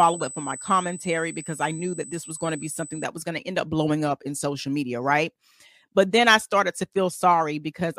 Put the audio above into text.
follow up for my commentary because I knew that this was going to be something that was going to end up blowing up in social media, right? But then I started to feel sorry because